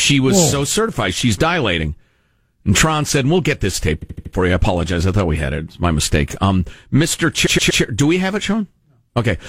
she was Whoa. so certified she's dilating? And Tran said, "We'll get this tape for you. I apologize. I thought we had it. It's my mistake." Um, Mr. Chair, do we have it, Sean? Okay,